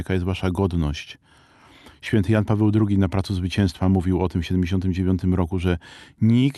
jaka jest wasza godność Święty Jan Paweł II na Placu Zwycięstwa mówił o tym w 79 roku, że nikt